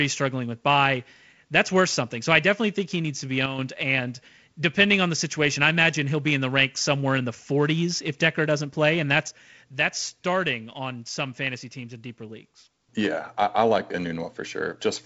struggling with buy, that's worth something. So I definitely think he needs to be owned and depending on the situation, I imagine he'll be in the rank somewhere in the 40s if Decker doesn't play, and that's that's starting on some fantasy teams in deeper leagues. Yeah, I, I like Enunwa for sure, just